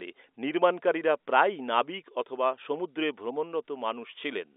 নির্মাণকারীরা প্রায়ই নাবিক অথবা সমুদ্রে ভ্রমণরত মানুষ ছিলেন।